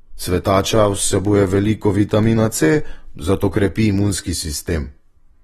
Cvetača vsebuje veliko vitamina C, zato krepi imunski sistem.